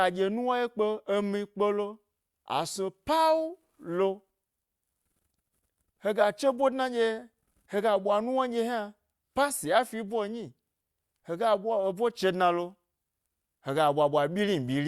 ɗye nuwna ye kpe'o emi kpelo asrue pawulo heya chebo dna nɗye hega ɓwa nuwna nɗye yina pasiya fi e bo nyi hega eɓwa, ebo chedna lo hega ɓwa ɓwa ɓyiri nɓyiri